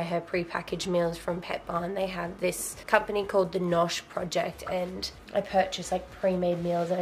her pre-packaged meals from Pet Barn. They have this company called the Nosh Project and I purchase like pre-made meals and